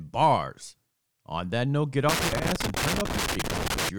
bars. On that note, get off your ass and turn up your speakers because you're